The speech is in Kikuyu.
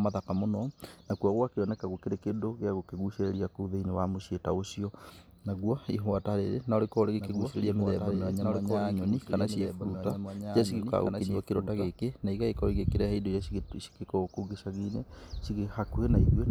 mathaka mũno, nakuo gũgakĩoneka gũkĩrĩ kĩndũ gĩa gũkĩgucĩrĩria kou thĩ-inĩ wa mũciĩ ta ũcio, naguo ihũa ta rĩrĩ no rĩkoragwo rĩgĩkĩgucĩrĩria mĩthemba mwanya mwanya ya nyoni kana ciĩburuta iria cigĩũkaga gũkĩnyua kĩronda gĩkĩ, na igagĩkorwo igĩkĩrehe indo iria cigĩkoragwo kũu icagi-inĩ hakuhĩ na ithuĩ